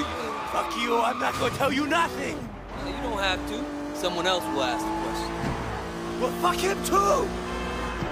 you. Fuck you, I'm not gonna tell you nothing! Well, you don't have to. Someone else will ask the question. Well, fuck him too!